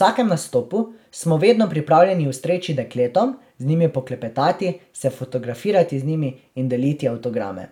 vsakem nastopu smo vedno pripravljeni ustreči dekletom, z njimi poklepetati, se fotografirati z njimi in deliti avtograme.